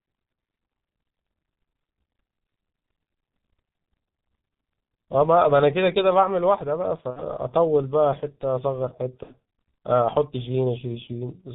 اه ما ما انا كده كده بعمل واحده بقى فاطول بقى حته اصغر حته آه، احط جين اشيل جين